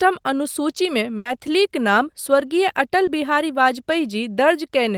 सूचिमे मैथिलीक नाम स्वर्गीय अटल बिहारी वाजपेयी जी दर्ज कयने